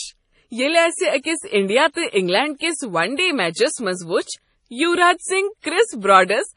ییلِہ اسِہ أکس انڈیا تہٕ انگلینڈ کس ون ڈے میچس منٛز وچھ یوراج سنگھ کِرس براڈس